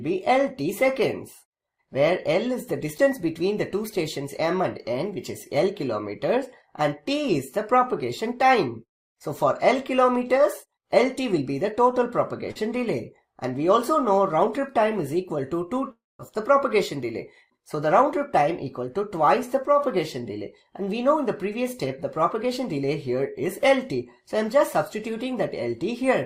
be LT seconds, where L is the distance between the two stations M and N, which is L kilometers, and T is the propagation time. So for L kilometers, Lt will be the total propagation delay. And we also know round trip time is equal to 2 of the propagation delay. So the round trip time equal to twice the propagation delay. And we know in the previous step the propagation delay here is Lt. So I'm just substituting that Lt here.